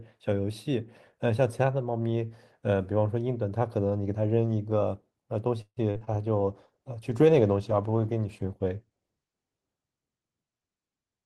小游戏。呃，像其他的猫咪，呃，比方说英短，它可能你给它扔一个呃东西，它就呃去追那个东西，而不会给你寻回。